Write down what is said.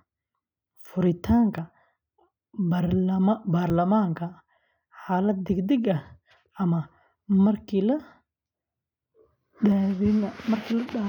furitaanka baarlamaanka, xaalad degdeg ah, ama markii la dhaarinayo